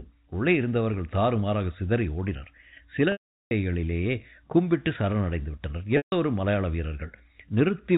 உள்ளே இருந்தவர்கள் தாறுமாறாக சிதறி ஓடினர் சில நாழிகைகளிலேயே கும்பிட்டு சரணடைந்து விட்டனர் எல்லோரும் மலையாள வீரர்கள் நிறுத்தி